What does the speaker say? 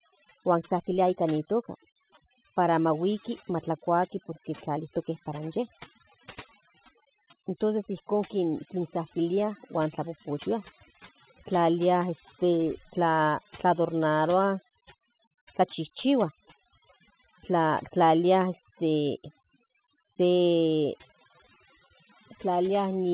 huan zhazhilia nika ni toka para ahuiki otlakuati por que tlalijke para inye tos ijkon zhazhilia huan pochpochihuia tlalilia este tladornarua tlachijchiua tlalia see tlalia ni